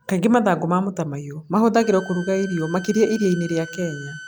Kaingĩ mathangũ ma mĩtamaiyũ mahũthagĩrũo kũruga irio, makĩria iria-inĩ rĩa Kenya.